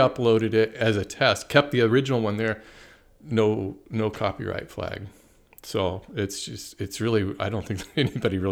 re-uploaded it as a test, kept the original one there, no no copyright flag. So it's just it's really I don't think anybody really